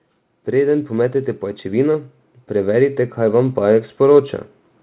Preden pometete pajčevino, preverite, kaj vam pajek sporoča.